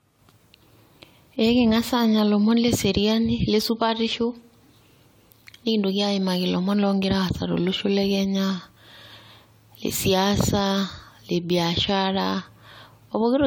Eking'as aanya lomon le seriani, le supatisho. Nikintoki aimaki lomon logira aasa tolosho le kenya; le siasa, le biashara opoki